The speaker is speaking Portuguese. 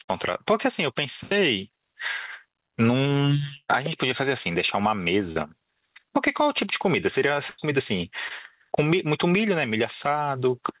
Contra... Porque assim, eu pensei num... A gente podia fazer assim, deixar uma mesa. Porque qual é o tipo de comida? Seria essas comidas assim, com mi- muito milho, né? Milho assado,